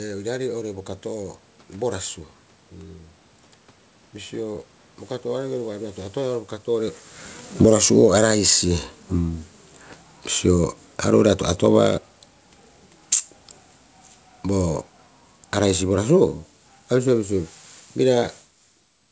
oiraarei oo'ore bo kato'oo bo rasu, bisio bo kato'ooarei aru ato'atoea bo rasu'oo araisi. Bisio aru oo'ore atoatobaa bo araisi bo rasu'oo. A bisiea bisio bira